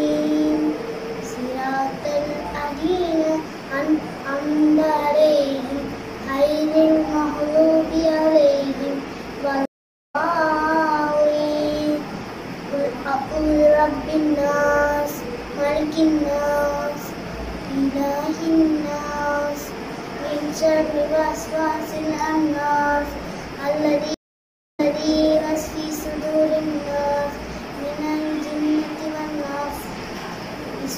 رب الناس ملك الناس إله الناس من شر وسواس الأناس الذي يوسوس في صدور الناس من الجنة والناس بسم